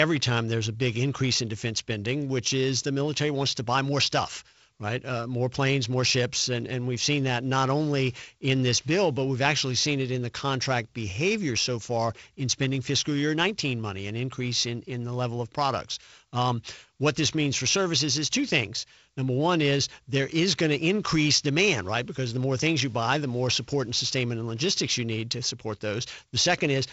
every time there's a big increase in defense spending, which is the military wants to buy more stuff right? Uh, more planes, more ships. And, and we've seen that not only in this bill, but we've actually seen it in the contract behavior so far in spending fiscal year 19 money, an increase in, in the level of products. Um, what this means for services is two things. Number one is there is going to increase demand, right? Because the more things you buy, the more support and sustainment and logistics you need to support those. The second is